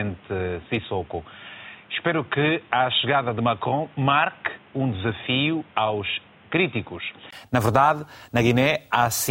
Sissoko. Espero que a chegada de Macron marque um desafio aos críticos. Na verdade, na Guiné há sim